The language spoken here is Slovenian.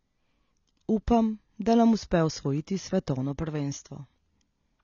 Upam, da nam uspe osvojiti svetovno prvenstvo.